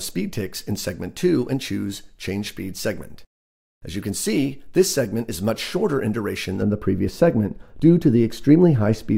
speed ticks in segment 2 and choose Change Speed Segment. As you can see, this segment is much shorter in duration than the previous segment due to the extremely high speed